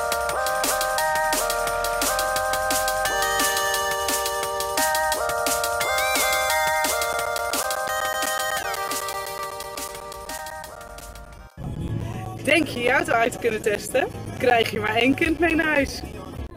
Denk je je auto uit te kunnen testen? Krijg je maar één kind mee naar huis.